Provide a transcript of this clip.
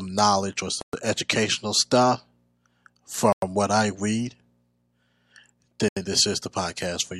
knowledge or some educational stuff from what I read, then this is the podcast for